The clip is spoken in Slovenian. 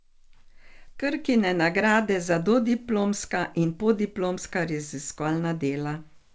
Krkine nagrade za dodiplomska in podiplomska raziskovalna dela.